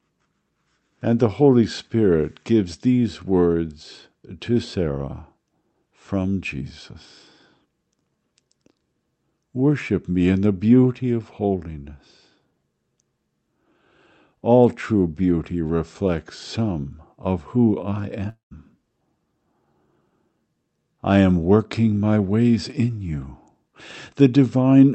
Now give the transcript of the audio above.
And the Holy Spirit gives these words to Sarah from Jesus. Worship me in the beauty of holiness. All true beauty reflects some of who I am. I am working my ways in you, the divine